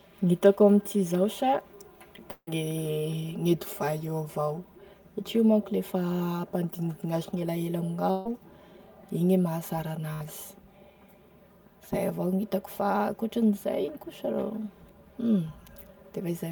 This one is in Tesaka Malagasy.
Gn'hitako amity zao sa gne gne dovay io avao satria io manko lefa ampadignidognasagny ela ela amignao igny e mahasara an'azy, zay avao gn'hitako fa ankoatran'izay ino koa sha rô hum defa izay